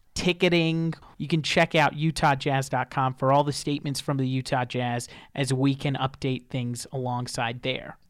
ticketing. You can check out utahjazz.com for all the statements from the Utah Jazz as we can update things alongside there.